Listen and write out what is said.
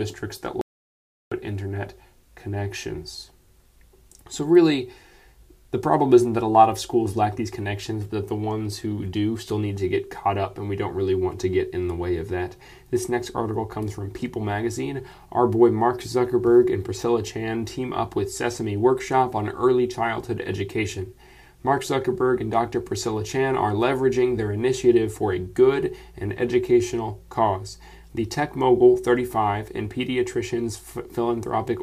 districts that Internet connections. So, really, the problem isn't that a lot of schools lack these connections, that the ones who do still need to get caught up, and we don't really want to get in the way of that. This next article comes from People magazine. Our boy Mark Zuckerberg and Priscilla Chan team up with Sesame Workshop on early childhood education. Mark Zuckerberg and Dr. Priscilla Chan are leveraging their initiative for a good and educational cause the tech mogul 35 and pediatrician's philanthropic